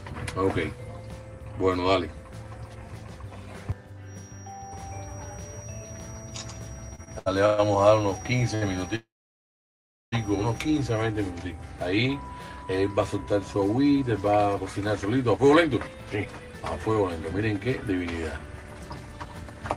Ok. Bueno, dale. Ya le vamos a dar unos 15 minuticos, unos 15 o 20 minuticos. Ahí él eh, va a soltar su agüita, va a cocinar solito a fuego lento. Sí a fuego lento. Miren qué divinidad.